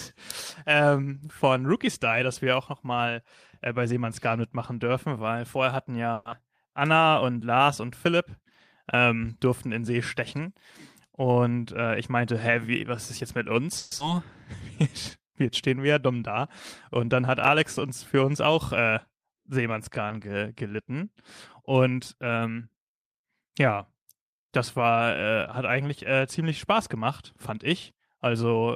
ähm, von Rookie Style, dass wir auch nochmal äh, bei Seemann Scar mitmachen dürfen, weil vorher hatten ja Anna und Lars und Philipp ähm, durften in See stechen. Und äh, ich meinte, hä, wie, was ist jetzt mit uns so? jetzt stehen wir ja dumm da. Und dann hat Alex uns für uns auch äh, Seemannskan ge gelitten. Und ähm, ja, das war, äh, hat eigentlich äh, ziemlich Spaß gemacht, fand ich. Also